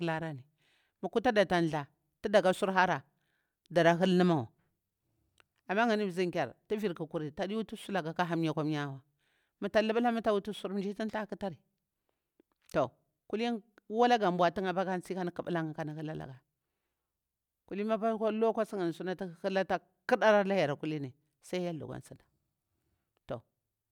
kara ni, mah kutaɗa ata nthlah ti ɗaka sur hara dara huldi mawi. Ama ngani nban kayar ti vir ƙukuri taɗi wutu sulakah ka hamya akwa miyawa. Amah tak lubulah mah tak wutu sur nji tin tah ƙutari. Toh kulini wala ga nbwi tin apah kandi si, kaɗi ƙublar kha kaɗi hula alaga. Kulini mapah lowcost augani suvati hulah kadari lah yaru kulini sai hyel ɗugu nhasidah. Toh